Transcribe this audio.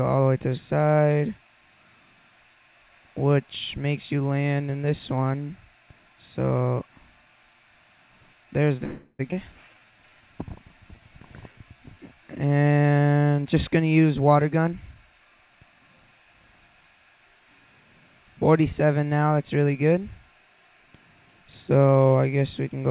all the way to the side. Which makes you land in this one. So, there's the guy. And just going to use water gun. 47 now, that's really good. So I guess we can go